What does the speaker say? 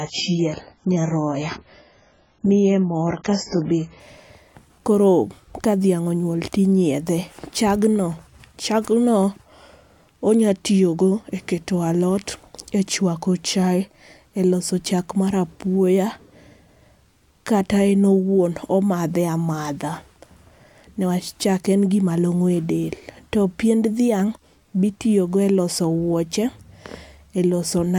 achiel nyaroya miye mor kasto be koro ka dhiang' onyuol ti nyiedhe chagno chagno onya tiyogo eketo alot, e chwako chai, eloso chak mara apuoya, kata en owuon omadhe amadha newach chak en gima long'o edel. To piend dhiang' bi tiyogo eloso wuoche, eloso